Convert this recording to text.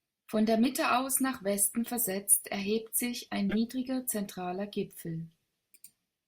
Von der Mitte aus nach Westen versetzt erhebt sich ein niedriger zentraler Gipfel.